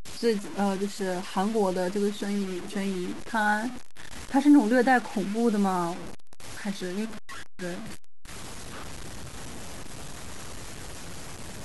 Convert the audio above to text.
最近呃，就是韩国的这个悬疑悬疑探案，它是那种略带恐怖的吗？还是因为对